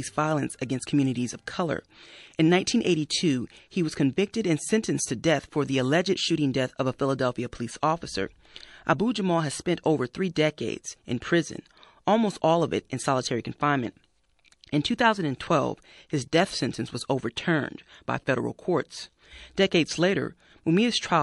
violence against communities of color. In 1982, he was convicted and sentenced to death for the alleged shooting death of a Philadelphia police officer. Abu Jamal has spent over three decades in prison, almost all of it in solitary confinement. In 2012, his death sentence was overturned by federal courts. Decades later, Mumia's trial